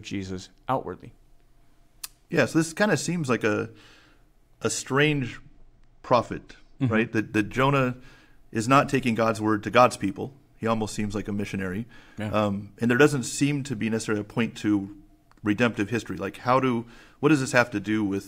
Jesus outwardly. Yeah, so this kind of seems like a a strange prophet, mm-hmm. right? That that Jonah is not taking God's word to God's people. He almost seems like a missionary, yeah. um, and there doesn't seem to be necessarily a point to redemptive history. Like, how do what does this have to do